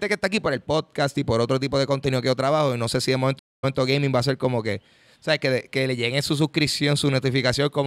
que está aquí por el podcast y por otro tipo de contenido que yo trabajo y no sé si de momento gaming va a ser como que... sabes que, que le lleguen su suscripción, su notificación, como